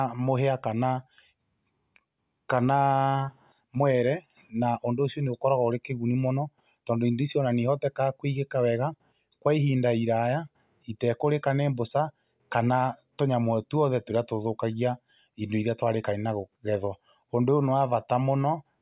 mũhĩa kana mwere. Na ũndũ ũcio nĩ ũkoragwo ũrĩ kĩguni mũno tondũ indo icio nĩ ihotekaga kũigĩka wega kwa ihinda iraya itekũrĩka nĩ mbũca kana tũnyamũ o twothe tũrĩa tũthũkagia indo iria twarĩkania na gũkĩgethwo. Ũndũ ũyũ nĩ wa bata